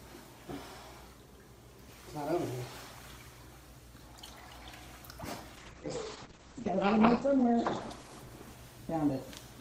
not over here. It's gotta be uh, in there somewhere. Found it.